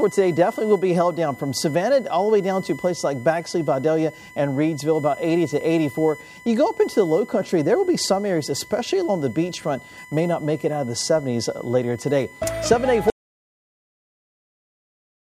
for today definitely will be held down from Savannah all the way down to places like Baxley, Vidalia and Reidsville about 80 to 84. You go up into the low country, there will be some areas, especially along the beachfront, may not make it out of the 70s later today. Seven day